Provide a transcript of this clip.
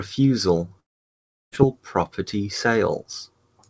refusal potential property sales.